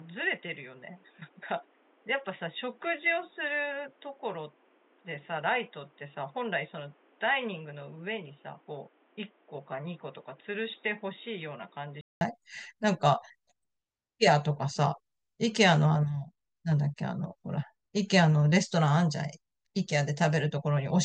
ずれてるよね。なんか、やっぱさ、食事をするところでさ、ライトってさ、本来そのダイニングの上にさ、こう、1個か2個とか吊るしてほしいような感じしないなんか、イケアとかさ、イケアのあの、なんだっけ、あの、ほら、イケアのレストランあんじゃん。イケアで食べるところにおし